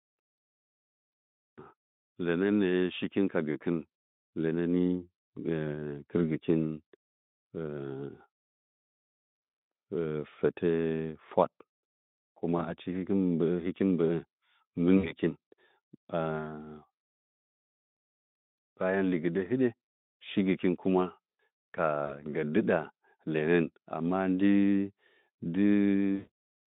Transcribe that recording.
lɚnɚnɚɚ shikɨn ka gɚkɨh lɚnɚ kɨrgɨchi ifɚtɚ fwaɗ kuma achi m mgbɚ hikim mgbɚ mɨn kin a bayan le gɨɗɚ shigɚkin kuma ka gɚ ndɨɗa lɚnɚn ma ndɨ ndɨ